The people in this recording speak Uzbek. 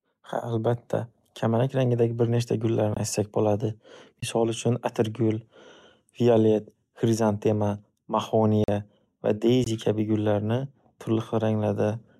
Ha, albatta, kamalak rangidagi bir nechta gullarni aytsak bo'ladi, misol uchun atirgul, violet, xrizantema, mahoniya va daisy kabi gullarni turli xil ranglarda